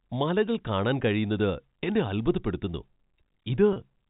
മലകൾ കാണാൻ കഴിയുന്നത് എന്നെ അൽഭുതപ്പെടുത്തുന്നു. ഇത്